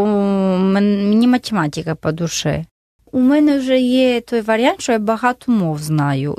мені математика по душі. У мене вже є той варіант, що я багато мов знаю,